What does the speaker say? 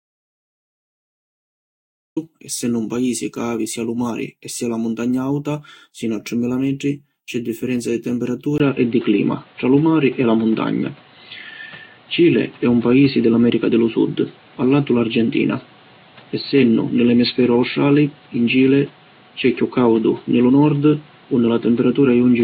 essennu un paisi ca havi sia lu mari e sia la muntagna auta sinu a trimila metri, c’è differenza di temperatura e di clima tra lu mari e la muntagna. Cile è un paisi di l’America di lu Sud, a latu l’Argentina. Essennu ni l’emisferu Australi, in Cile c’è chiù caudu ni lu nord unni la temperatura junci